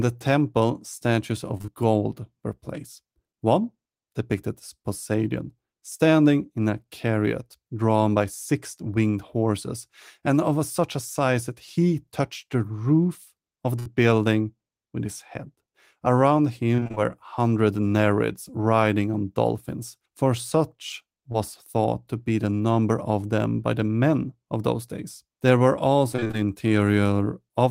the temple, statues of gold were placed. One depicted Poseidon standing in a chariot drawn by six winged horses, and of such a size that he touched the roof of the building with his head. Around him were hundred nereids riding on dolphins, for such was thought to be the number of them by the men of those days. There were also in the interior of